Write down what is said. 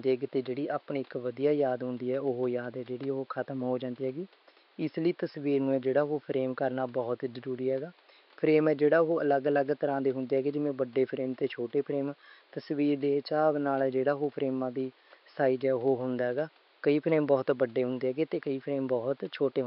اے۔ اپنی اک ودھیا یاد ہوندی اے، یاد اوہ ختم ہو جاندی اے۔ ایس لئی تصویر نوں فریم کرنا بہت ضروری اے۔ فریم جداں الگ الگ طرح دے ہوندے ہن۔ جیڑے بڑے فریم تے چھوٹے فریم تصویر دے چاؤ نال، جیڑا فریم دا سائز اوہو ہووے گا۔ کئی فریم بہت بڑے ہوندے نے تے کئی فریم بہت چھوٹے